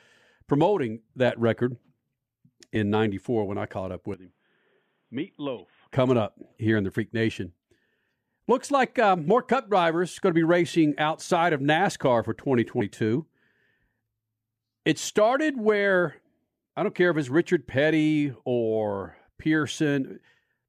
promoting that record in 94 when I caught up with him. Meatloaf coming up here in the Freak Nation. Looks like um, more cup drivers going to be racing outside of NASCAR for 2022. It started where I don't care if it's Richard Petty or Pearson,